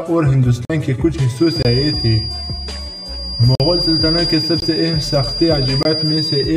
और हिंदुस्तान के कुछ हिस्सों से आए थे मुगल सल्तनत के सबसे अहम सख्ती अजीबात में से